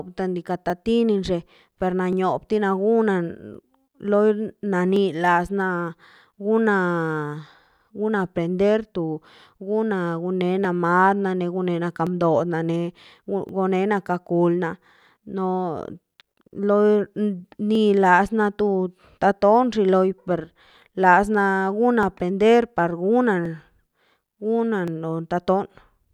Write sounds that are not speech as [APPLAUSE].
datigakax tini xe per na niotina unan loi la ni nas ne una pender to una unena mand nina gone lakando la ne gone kan akul na no loi ni las nato da ton xin loi per [NOISE] las na una pender par unan unan notaton